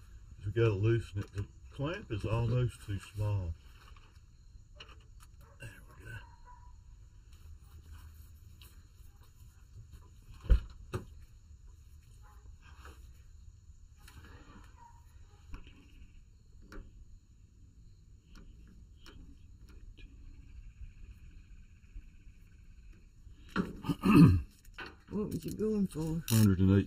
we gotta loosen it. The clamp is almost too small. What was it going for? 118